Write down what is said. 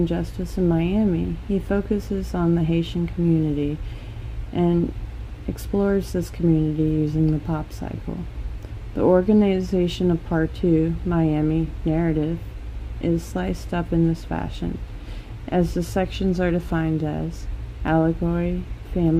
injustice in Miami, he focuses on the Haitian community and explores this community using the pop cycle. The organization of Part 2, Miami Narrative, is sliced up in this fashion, as the sections are defined as allegory, family,